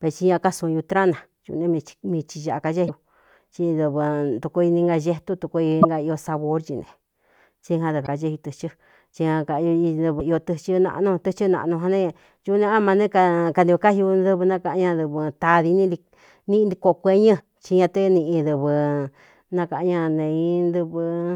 veti ña ká suun ñu trána ñuꞌ né mii chi āꞌakacé ú tí dɨvɨ tuku ini ngagetú tuku ini nga iō saborcine tsí já dɨ kākañé u tɨchɨ tsí kaꞌñu i dɨvɨ iō tɨchɨ naꞌnu tɨchɨ́ naꞌnu jan ne ñuꞌ neꞌá ma né kani ō káji n dɨvɨ nákaꞌan ñadɨvɨ tadi n niꞌi ntkoꞌo kueñɨ ci ña té niꞌi dɨvɨ nakaꞌan ña nēī ndɨvɨ